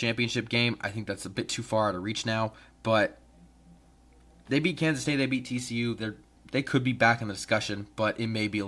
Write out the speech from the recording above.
championship game. I think that's a bit too far out of reach now, but they beat Kansas State, they beat TCU. They're they could be back in the discussion, but it may be a